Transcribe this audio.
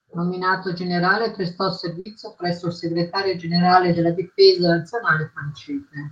Nominato generale prestò servizio presso il Segretario Generale della Difesa Nazionale francese.